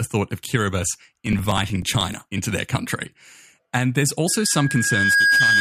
thought of Kiribati inviting China into their country. And there's also some concerns that China's